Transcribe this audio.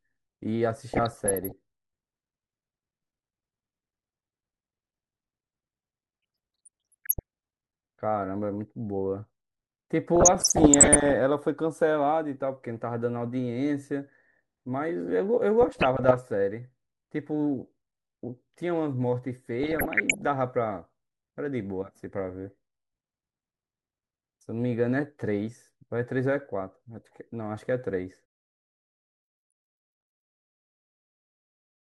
e assisti a série. Caramba, é muito boa. Tipo assim, é, ela foi cancelada e tal, porque não tava dando audiência, mas eu, go- eu gostava da série. Tipo, o- tinha umas mortes feias, mas dava pra. Era de boa, assim, pra ver. Se eu não me engano, é três Ou é três ou é quatro Não, acho que é três